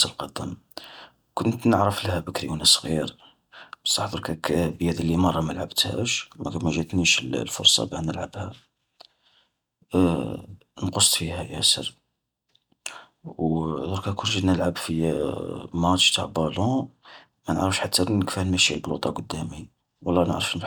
القدم. كنت نعرفلها بكري وانا صغير، بالصح ظركا بيا ذلي مارة ما لعبتهاش، ماجاتنيش الفرصة باه نلعبها، نقصت فيها ياسر، و ظرك كون نجي نلعب في ماتش نتع بالون، مانعرفش حتى ن-كيفاش نمشي البلوطة قدامي ولا مانعرفش